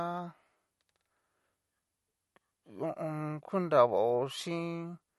ho o on. ku nravao hín